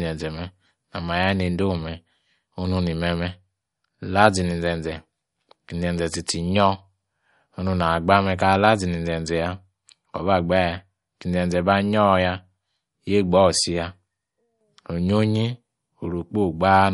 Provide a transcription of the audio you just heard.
dinzeze alama ya niyendong la zimi me, onu ini meme’ la zini inzeze, ki inzeze tsitsi inyor, onu naa-gba me. Aká ala zini in zeze ya, wa bagbaya. Akir inzeze ba anyor ya, yegba me. Atra oor isiya, onyoyi, oruogbosi, gbaahom